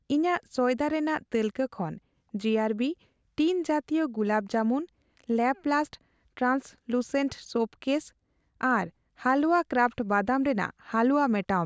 ᱤᱧᱟᱜ ᱥᱚᱭᱫᱟ ᱨᱮᱱᱟᱜ ᱛᱟᱹᱞᱠᱟᱹ ᱠᱷᱚᱱ ᱡᱤᱟᱨᱵᱤ ᱴᱤᱱ ᱡᱟᱛᱤᱭᱚ ᱜᱩᱞᱟᱵ ᱡᱟᱢᱩᱱ, ᱞᱟᱯᱞᱟᱥᱴ ᱴᱨᱟᱱᱥᱞᱩᱥᱮᱱᱴ ᱥᱳᱯ ᱠᱮᱥ ᱟᱨ ᱦᱟᱞᱣᱟ ᱠᱨᱟᱯᱷᱴ ᱵᱟᱫᱟᱢ ᱨᱮᱱᱟᱜ ᱦᱟᱞᱩᱣᱟ ᱢᱮᱴᱟᱣ